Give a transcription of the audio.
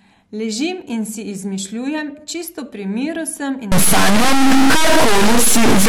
Ležim in si izmišljujem, čisto pri miru sem in sanjam, karkoli si